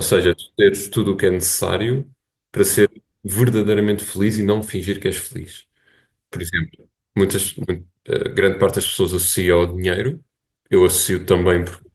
seja, tu teres tudo o que é necessário para ser verdadeiramente feliz e não fingir que és feliz. Por exemplo, muitas, mu- ah, grande parte das pessoas associa ao dinheiro. Eu associo também porque o